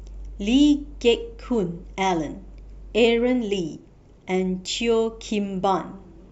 Lee Geck Hoon Ellen Aaron Lee and Cheo Kim Ban